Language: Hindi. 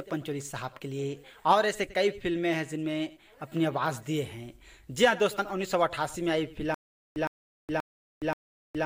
पंचोली साहब के लिए और ऐसे कई फिल्में हैं जिनमें अपनी आवाज़ दिए हैं जी हाँ दोस्तों सन उन्नीस में आई फिल्म